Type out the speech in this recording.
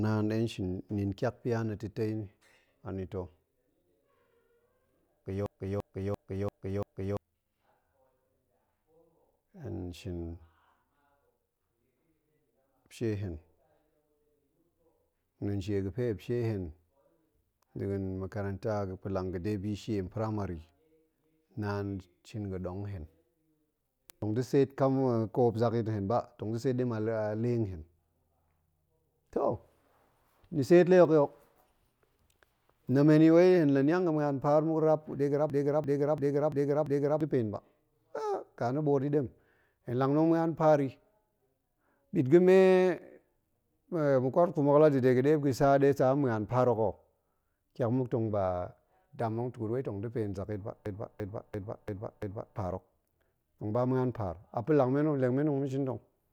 naan ɗe hen shin nin ƙiak pia na̱ ta̱tei anita̱, ga̱ yool hen shin shie hen nɗin shie ga̱ fe muopshie hen, nɗin makaranta ga̱ pa̱ langa̱de bishie npramari, naan shin ga̱dong nhen. tong da̱ seet, ƙoop zakyit nhen ba, tong da̱ seet ɗem a lee nhen. toh, ni seet lee hok i o, nem hen i wai hen la niang ga̱ ma̱an paar muk rap, de ga̱ rap da̱ pen ba ƙa na̱ ɓoot i ɗem, hen lang tong ma̱an paar i, ɓit ga̱me ma̱kwarkum hok la da̱ de ɗe muop ga̱ sa tsa hen ma̱an paar muk o, ƙiak muk tong ba dam tong kut wai tong da̱ pen zak yit ba, paar hok, tong ba ma̱an paar. a pa̱ leng men tong ma̱ shin ta̱.